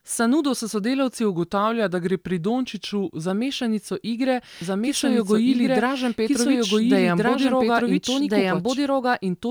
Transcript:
Sanudo s sodelavci ugotavlja, da gre pri Dončiću za mešanico igre, ki so jo gojili Dražen Petrović, Dejan Bodiroga in Toni Kukoč.